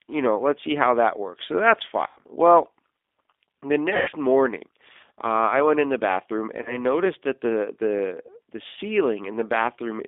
you know, let's see how that works." So that's fine. Well, the next morning, uh, I went in the bathroom and noticed that the the the ceiling in the bathroom